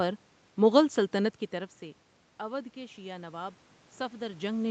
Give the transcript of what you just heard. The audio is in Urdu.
پرمغل سلطنت کی طرف سے اودھ کے شیعہ نواب صفدر جنگ نے